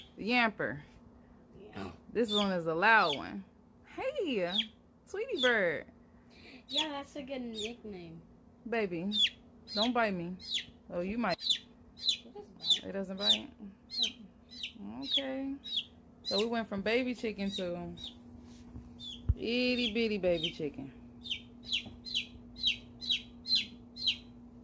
Yamper. Yeah. This one is a loud one. Hey, Sweetie Bird. Yeah, that's a good nickname. Baby, don't bite me. Oh, you might It doesn't bite. It doesn't bite. Okay. So we went from baby chicken to itty bitty baby chicken.